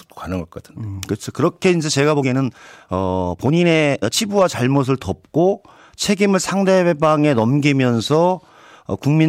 해석도 가능했거든요. 음, 그렇죠. 그렇게 이제 제가 보기에는 어 본인의 어, 치부와 잘못을 덮고 책임을 상대방에 넘기면서 어,